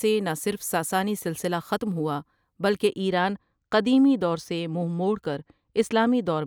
سے نہ صرف ساسانی سلسلہ ختم ہوا بلکہ ایران قدیمی دور سے منہ موڑ کر اسلامی دور